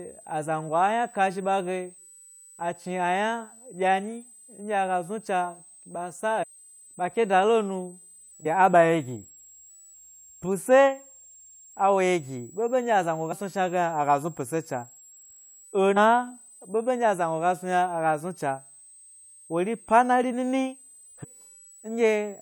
zango a yna ka zhi ɓa ge achni ayna ɗya nyi nɗya aga znucha ɓe sa ɓa ke, dalo nu ɓye a ɓe ye gi pise awo ye gi ɓeɓe nɗye azango snu shna ge yna aga znu pise cha. Ena ɓeɓe nɗye azango ga snu yna aya znucha, wori panari nini nɗye